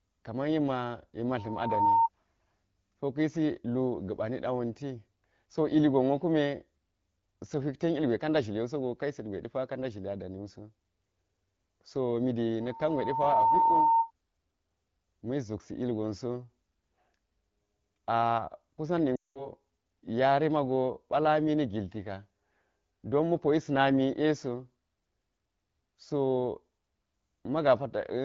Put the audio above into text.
Kaman yek ma yek ma dla̱m a daniye, so ka̱ yisi lu ga̱ɓa niɗa wonti so illigonwo kume sa̱ hwti ten ilgwe ka nda zhilewu so wu ka yis ilgwe ka nda ga̱ɓa a daniwu so, so mi de ma̱ yis zapsi ilgonso a kusan ningo yare mago ɓa lami ni gilti ka don ma̱ po yis nami ie so. So mgaa pa